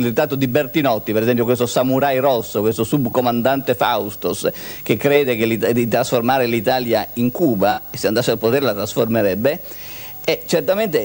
ritratto di Bertinotti, per esempio questo samurai rosso, questo subcomandante Faustos, che crede che di trasformare l'Italia in Cuba, se andasse al potere la trasformerebbe, e eh, certamente